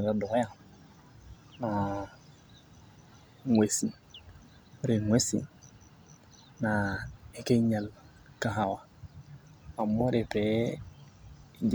e dukuya, naa ng'uesin ore ng'uesin naa ekeinyial kahawa amu ore pee ijo